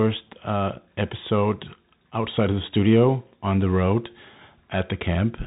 first uh, episode outside of the studio on the road at the camp.